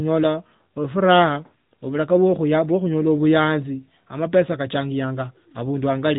khunyola mafuta nonyola khunyola buyanzi amapesa kachianga abundu angali